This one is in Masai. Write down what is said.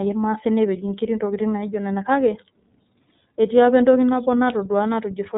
naji irmasai nepej inkirik intokitin naji naijo nena. Kake etii apa entoki nabo natooduo natujuruo